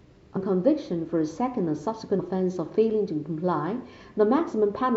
on conviction for a second or subsequent offence of failing to comply the maximum